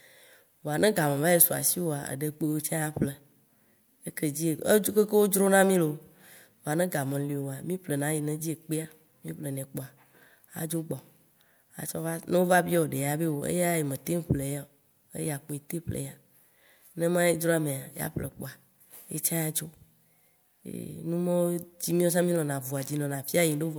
Vɔa ne ga me va va yi su asiwo oa, eɖe kpo wotsã ya ƒle, dzi wo keŋkeŋ wodzrona mì loooo, vɔa ne ga me li oa, mì ƒlena eyi, ne dzi ekpea, mì ƒlenɛ kpoa adzo gbɔ. Ne wo va biɔ ɖea, ya be o eya ya, yi me teŋ ƒle eya o, eya kpoe yi teŋ ƒle ya. Ne ma ye dzroa amea la ƒle kpoa, ye tsã ya dzo. Numɔwo, ŋti mìɔ tsã minɔna avua dzi nɔnɔ afia yim ɖo